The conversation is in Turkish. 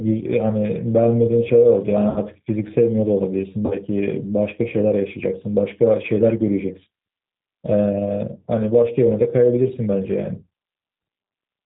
gü- hani beğenmediğin şeyler oldu. Yani artık fizik sevmiyor da olabilirsin. Belki başka şeyler yaşayacaksın. Başka şeyler göreceksin. Ee, hani başka yöne de kayabilirsin bence yani.